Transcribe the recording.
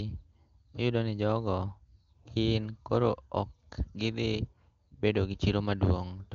iyudo ni jogo gin koro ok gidhi bedo gi chiro maduong'.